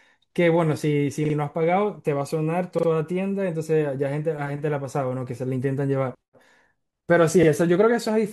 que bueno, si, si no has pagado, te va a sonar toda tienda, entonces ya gente, a gente la ha pasado, ¿no? Que se la intentan llevar. Pero sí, eso, yo creo que esas